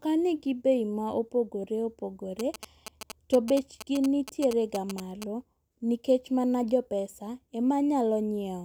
nigi bei mopogore opogore to bechgi nitiere ga malo nikech mana jo pesa ema nyalo nyiewo